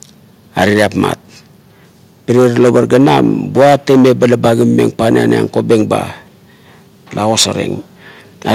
arerapmat. Miriera lop ganam buat temeba la ba agigameng panan iang kobeng ba, la agosarieng